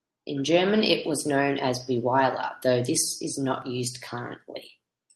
In German it was known as "Bewiler" though this is not used currently.